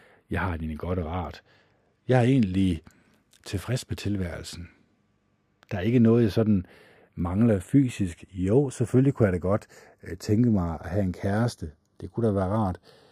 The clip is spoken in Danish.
jeg har det egentlig godt og rart. Jeg er egentlig tilfreds med tilværelsen. Der er ikke noget, jeg sådan mangler fysisk. Jo, selvfølgelig kunne jeg da godt øh, tænke mig at have en kæreste. Det kunne da være rart.